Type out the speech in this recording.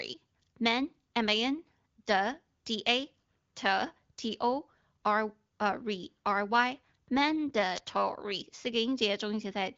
，mandatory，mandatory，man，m-a-n，the，d-a，t-t-o-r，呃，r-r-y，mandatory 四个音节，重音节在